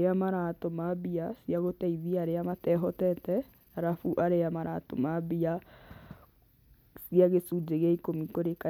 maratũma mbia cia gũteithia arĩa matehotete, arabu arĩa maratũma mbia cia gĩcunjĩ gĩa ikũmi kũrĩ